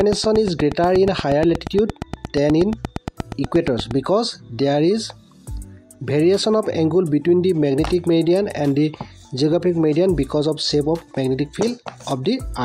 declination is greater in higher latitude than in equators because there is variation of angle between the magnetic meridian and the geographic meridian because of shape of magnetic field of the